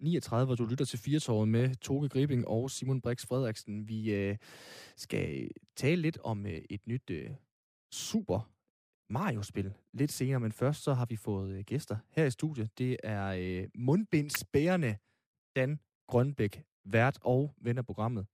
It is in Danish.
hvor du lytter til Firtåret med Toge Gribing og Simon Brix Frederiksen. Vi øh, skal øh, tale lidt om øh, et nyt øh, super Mario-spil lidt senere, men først så har vi fået øh, gæster her i studiet. Det er øh, mundbindsbærende Dan Grønbæk, vært og ven af programmet